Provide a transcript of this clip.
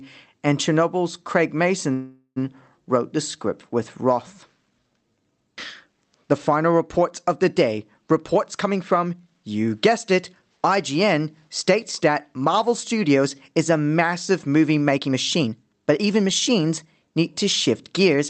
and Chernobyl's Craig Mazin wrote the script with Roth. The final reports of the day, reports coming from, you guessed it, IGN states that Marvel Studios is a massive movie making machine, but even machines need to shift gears